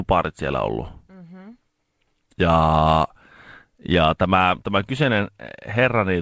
tuparit siellä ollut. Mm-hmm. Ja, ja tämä, tämä kyseinen herra, niin